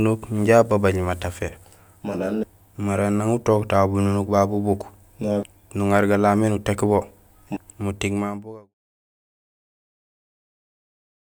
inja ababaj matafé; mara nang utook tahu bununuk ba bubuk nuŋar galamé uték bo, muting mamu bu gagoncoor mara gariib gagu